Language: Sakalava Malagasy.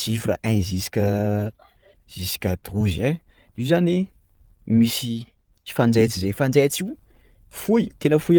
chiffre un ziska jusqu'à douze ein! _x000D_ Io zany misy fanjaitra zay, fanjaitra io fohy, tena fohy